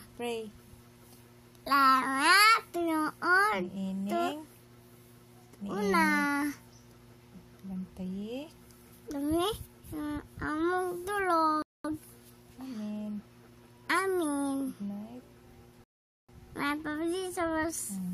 Pray. Salamat noo. Ining. Una. Bantay. Dami na among tulog. Amen. Amen. Night. My Papa Jesus. Mm.